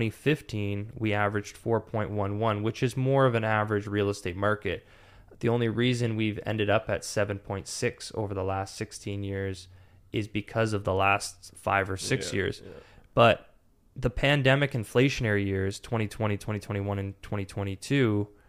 2015, we averaged 4.11, which is more of an average real estate market. The only reason we've ended up at 7.6 over the last 16 years is because of the last five or six yeah, years. Yeah. But the pandemic inflationary years, 2020, 2021, and 2022,